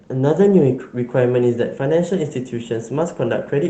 another new requirement is that financial institutions must conduct credit